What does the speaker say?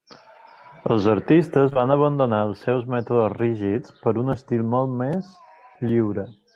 Els artistes van abandonar els seus mètodes rígids per un estil molt més lliure.